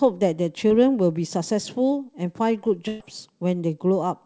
hope that their children will be successful and find good jobs when they grow up